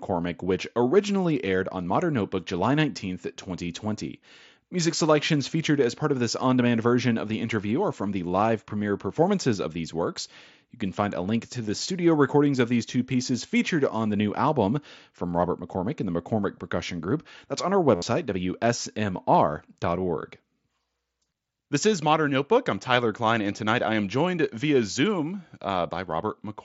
McCormick, which originally aired on Modern Notebook July 19th, 2020. Music selections featured as part of this on demand version of the interview are from the live premiere performances of these works. You can find a link to the studio recordings of these two pieces featured on the new album from Robert McCormick and the McCormick Percussion Group. That's on our website, WSMR.org. This is Modern Notebook. I'm Tyler Kline, and tonight I am joined via Zoom uh, by Robert